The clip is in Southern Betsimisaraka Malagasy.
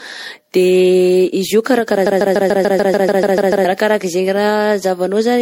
de izy io karakarazana arakaraky zegny raha zahavanao zany